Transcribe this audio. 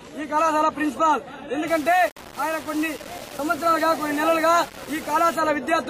ఈ కళాశాల ప్రిన్సిపాల్ ఎందుకంటే ఆయన కొన్ని సంవత్సరాలుగా కొన్ని నెలలుగా ఈ కళాశాల విద్యార్థులతో